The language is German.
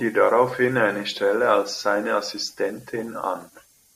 ihr daraufhin eine Stelle als seine Assistentin an.